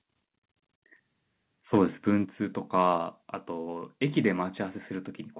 そうです文通とかあと駅で待ち合わせする時に